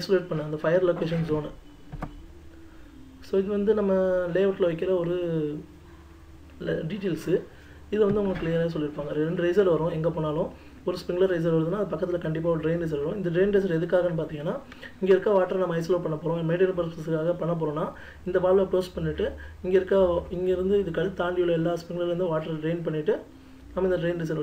isolate பண்ண அந்த fire location zone so இது வந்து நம்ம லேஅவுட்டில் வைக்கிற ஒரு டீட்டெயில்ஸு இதை வந்து அவங்க கிளியராக சொல்லியிருப்பாங்க ரெண்டு ரைசர் வரும் எங்கே போனாலும் ஒரு ஸ்ப்ரிங்லர் ரைசர் வருதுன்னா அது பக்கத்தில் கண்டிப்பாக ஒரு ட்ரெயின் ரைசர் வரும் இந்த ட்ரெயின் ரைசர் எதுக்காகனு பார்த்தீங்கன்னா இங்கே இருக்க வாட்டர் நம்ம ஐசோலேட் பண்ண போகிறோம் மெட்டீரியல் பர்பஸ்க்காக பண்ண போகிறோம்னா இந்த வால்வை க்ளோஸ் பண்ணிவிட்டு இங்கே இருக்க இங்கேருந்து இது கழுத்து தாண்டி உள்ள எல்லா ஸ்ப்ரிங்லேருந்து வாட்டர் ட்ரெயின் பண்ணிவிட்டு நம்ம இந்த ட்ரெயின் ரைசர்